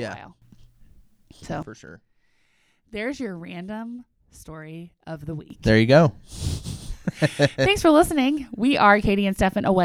yeah. a while. So for sure, there's your random story of the week. There you go. Thanks for listening. We are Katie and Steffen, a